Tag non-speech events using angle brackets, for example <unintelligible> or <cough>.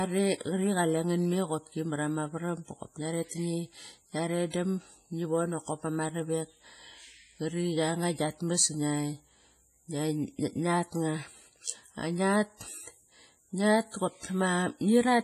Yare qari qalengan me qopki var ama varam ba nokop <unintelligible> ngia redam, ngi von nokop bama ravek qari gianga giat mas <hesitation> ngiat nga. Ngiat, ngiat <unintelligible> ngi rat